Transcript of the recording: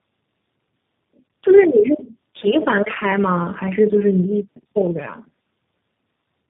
就是你是频繁开吗？还是就是你一直凑着呀？